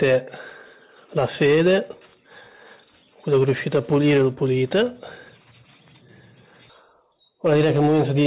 la sede. Quello che riuscite a pulire lo pulite. Ora direi che è il momento di,